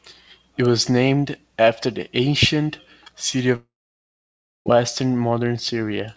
It was named after the ancient city of western modern Syria.